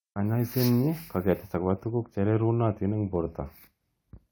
Kanyoisetnkoketes akobo tukuk chererunotin eng borto.